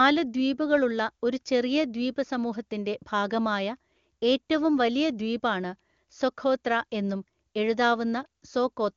നാല് ദ്വീപുകളുള്ള ഒരു ചെറിയ ദ്വീപസമൂഹത്തിന്റെ ഭാഗമായ ഏറ്റവും വലിയ ദ്വീപാണ് സൊഖോത്ര എന്നും എഴുതാവുന്ന സോകോത്ര.